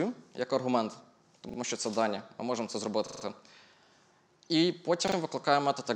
як аргумент, тому що це дані, ми можемо це зробити. І потім викликаємо метод